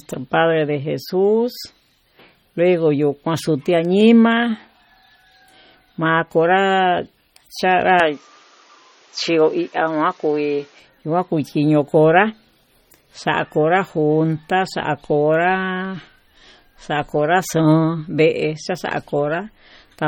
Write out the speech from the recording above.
nuestro padre de jesus luego yuu xuu tiañima, ma'a konra xhinra xhio iha ma'a kunrí kuan kuchiyo konrá xa'a konra junta xa'a konrá xa'a konra vee xa'a konrá